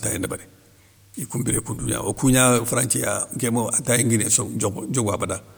atayé ndébéri ikoun mbiré koundou gna, okou gna franthiya nké ma atayi nguiné sogue diokhou diogou abada,